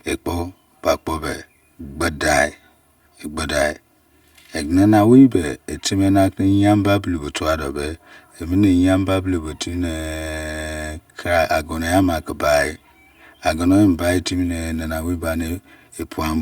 ekpo ba akpo be gbuda gbudai nana owei eteme nakene eyin amba bo tuadbe emene eyi amba bulou bo timi ke agonoye amene bai timine alana owei ba epuao